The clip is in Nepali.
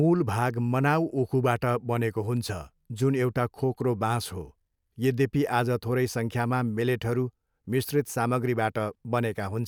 मूल भाग मनाव उखुबाट बनेको हुन्छ, जुन एउटा खोक्रो बाँस हो, यद्यपि आज थोरै सङ्ख्यामा मेलेटहरू मिश्रित सामग्रीबाट बनेका